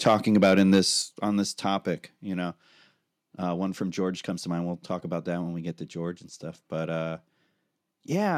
talking about in this on this topic. You know, uh, one from George comes to mind. We'll talk about that when we get to George and stuff. But uh, yeah,